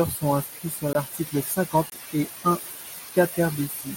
sont inscrits sur l’article cinquante et un quaterdecies.